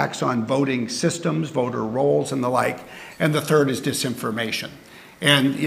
on voting systems, voter rolls, and the like. And the third is disinformation. And you